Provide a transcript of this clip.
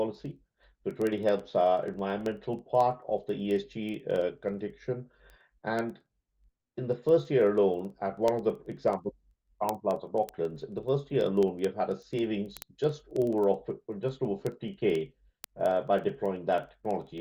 policy, which really helps our environmental part of the ESG uh, condition. And in the first year alone, at one of the examples, Crowne Plaza Docklands, in the first year alone, we have had a savings just over of just over 50k uh, by deploying that technology,